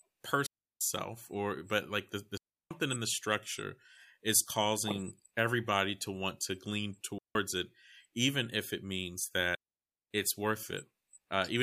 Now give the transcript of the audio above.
person itself or but like the, the something in the structure is causing everybody to want to glean towards it even if it means that it's worth it uh, even